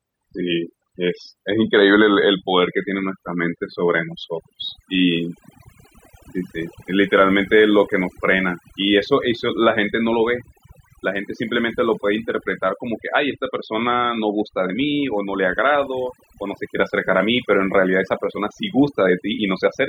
Sí, es, es increíble el, el poder que tiene nuestra mente sobre nosotros. Y Sí, sí, es literalmente lo que nos frena. Y eso, eso la gente no lo ve. La gente simplemente lo puede interpretar como que, ay, esta persona no gusta de mí, o no le agrado, o no se quiere acercar a mí, pero en realidad esa persona sí gusta de ti y no se acerca